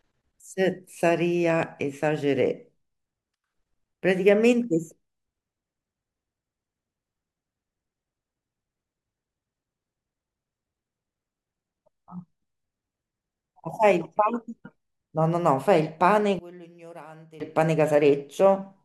Cezzaria esageré. Praticamente si- fai il pane, no, no, no, fai il pane quello ignorante, il pane casareccio.